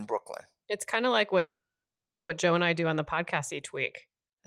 Brooklyn. It's kind of like what Joe and I do on the podcast each week